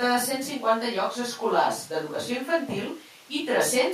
de cent cinquanta llocs escolars d'Educació Infantil i tres-cents